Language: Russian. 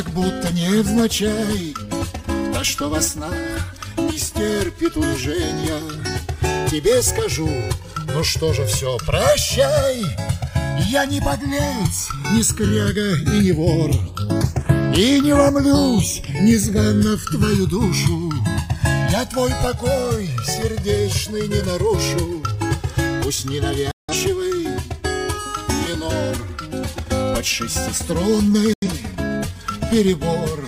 будто невзначай, Та, что во снах не стерпит унижения тебе скажу, ну что же все, прощай. Я не подлец, не скряга и не вор. И не ломлюсь незванно в твою душу. Я твой покой сердечный не нарушу. Пусть ненавязчивый минор, под шестиструнный перебор